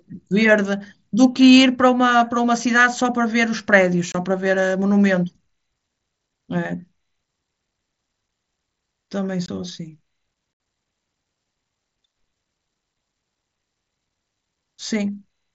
verde, do que ir para uma, para uma cidade só para ver os prédios, só para ver eh, monumentos. É, também sou assim. Sim,